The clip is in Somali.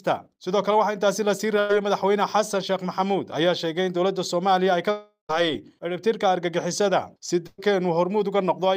sidoo kale waxaa intaasi lasii raaciyo madaxweyne xasan sheekh maxamuud ayaa sheegay in dowladda soomaaliya ay ka tahay edhibtirka argagixisada si dalkeennu hormuud uga noqdo